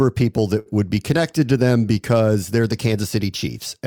of people that would be connected to them because they're the Kansas City Chiefs